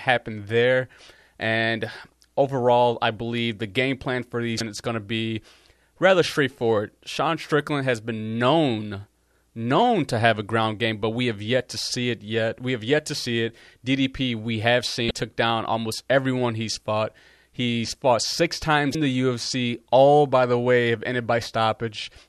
happen there. And overall, I believe the game plan for these is going to be rather straightforward. Sean Strickland has been known known to have a ground game, but we have yet to see it yet. We have yet to see it. DDP, we have seen took down almost everyone he's fought. He's fought six times the UFC, all by the way have ended by stoppage.